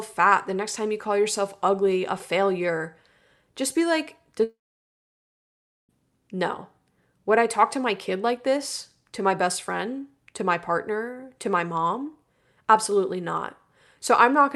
fat, the next time you call yourself ugly, a failure, just be like, does No. Would I talk to my kid like this? To my best friend? To my partner? To my mom? Absolutely not. So I'm not